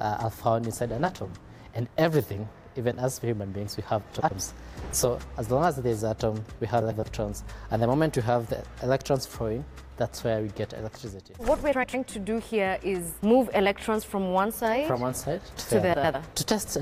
uh, are found inside an atom. And everything even as human beings, we have atoms. So as long as there's atom, we have electrons. And the moment we have the electrons flowing, that's where we get electricity. What we're trying to do here is move electrons from one side from one side to, to the, other. To test and